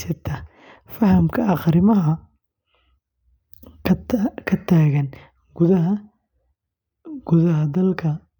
geysata fahamka arrimaha ka taagan gudaha dalka